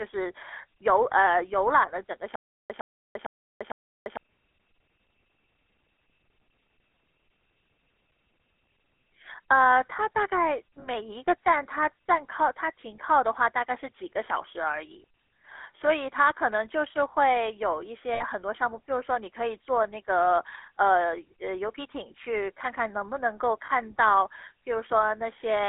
是游呃游览了整个小呃，它大概每一个站，它站靠它停靠的话，大概是几个小时而已。所以它可能就是会有一些很多项目，比如说你可以坐那个呃呃游皮艇去看看能不能够看到，比如说那些